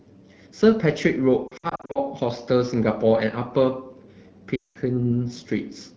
St Patrick Road Hard Rock Hostel Singapore and Upper Streets